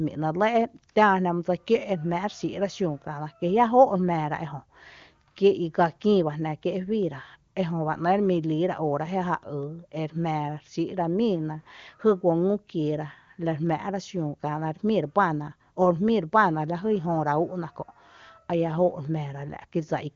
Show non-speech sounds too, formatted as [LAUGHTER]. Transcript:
jmíi’ ‘nɇɇ’ e tⱥⱥ jná mý sý [NOISE] kiǿ’ ere jmá’ re xíira xiüü kiena kí jia’ jóo’ re jmⱥⱥra ejö kí i gaa kïï ba jná kie’ juiira ejö ba ‘née’ ere mi líira óora jé ja yy ere jmⱥⱥra re xíi’rá míiná jy guó ngü kieera re jmⱥⱥra xiüü kiena, re jmí re bana o re jmí re bána la lajyn jööra ú’u’ [NOISE] ná kö’, ajia’ jóo’ re jmⱥⱥra la’ kí dsa i